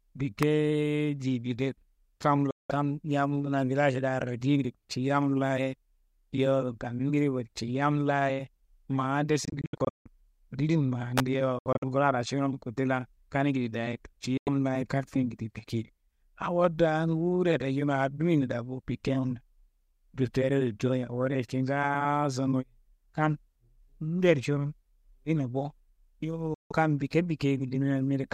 Bike ye diye, bike kam laa kam, yam kuna vilaš laa- ye radiongede bikeyei, yam laa- ye yowo gangangede farcei, yam laa- ye ma de sillo kodu dulin ma andi yowo, kodu ngura daa curon kote laan kaningede daye bikeyei, yam laa- ye kartengede bikeyei, awo daa nguria daa coron awo dunimina daa bo, bike n bikero yike aworo yike, ngaason wayi kan nguria di curon duyina bo. Yowo kan bike bikeyi gullimia rimia adi